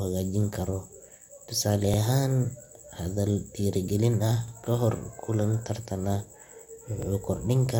hagaajin karo. Tusaale ahaan, hadal dhiirigelin ah kahor kulan tartan ah wuxuu kordhin